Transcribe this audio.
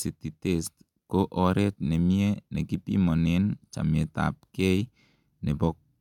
density test ko oret nemie nekipimonen chamet ab gei nebo